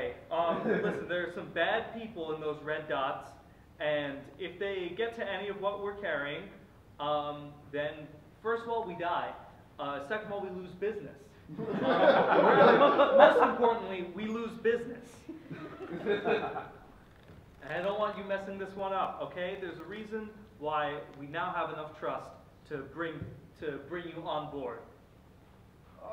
Um, listen, there are some bad people in those red dots, and if they get to any of what we're carrying, um, then first of all we die. Uh, second of all we lose business. Most importantly, we lose business. and I don't want you messing this one up, okay? There's a reason why we now have enough trust to bring, to bring you on board.